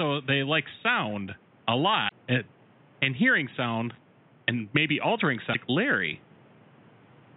they like sound a lot and, eh, and hearing sound and maybe altering sound like Larry.